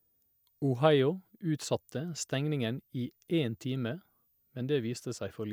Ohio utsatte stengningen i én time, men det viste seg for